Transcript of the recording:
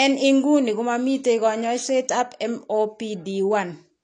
En inguni komamiiten kanyaayetab MOPD1.